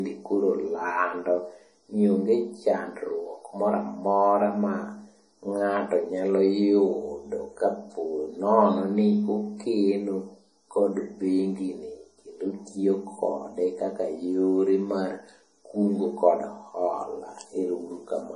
koro lando ni onge chandruok moro amora ma ng'ato nyalo yudo ka po nono ni okeno kod bengi ni kendo otiyo kode kaka yore mar kungo kod hola, ero uru kamano.